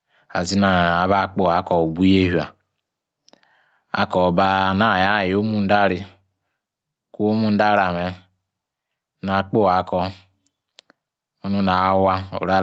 azini abakpoi akor wubu yefia. Akobania wa yomudari kumo dariame akpoi-akor unwawa oruala